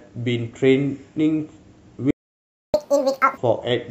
been training week in week out for at